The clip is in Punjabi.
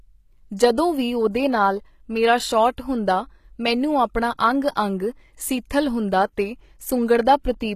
ਜਦੋਂ ਵੀ ਉਹਦੇ ਨਾਲ ਮੇਰਾ ਸ਼ਾਟ ਹੁੰਦਾ, ਮੈਨੂੰ ਆਪਣਾ ਅੰਗ-ਅੰਗ ਸਿੱਥਲ ਹੁੰਦਾ ਤੇ ਸੁੰਗੜਦਾ ਪਰਤੀਤ